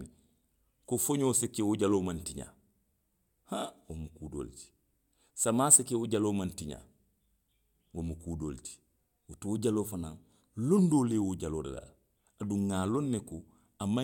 ko foňoo se ke wo jaloo maŋ tiňaa. ha, wo mu kuu doo le ti. Samaa se ke wo jaloo maŋ tiňaa. wo mu kuu doo le ti. Wo to wo jaloo fanaŋ, londoo le ye wo jaloo dadaa. Aduŋ nŋa loŋ ne ko, a maŋ